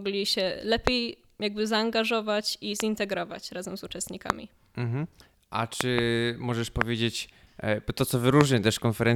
mogli się lepiej jakby zaangażować i zintegrować razem z uczestnikami. Mhm. A czy możesz powiedzieć, E, to, co wyróżnia też konferencji